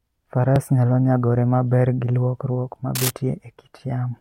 Faras nyalo nyagore maber gi lokruok ma betie e kit yamo.